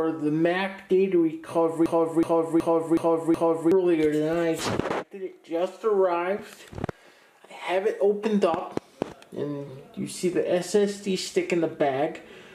the Mac data recovery earlier than I expected. It just arrived. I have it opened up and you see the SSD stick in the bag.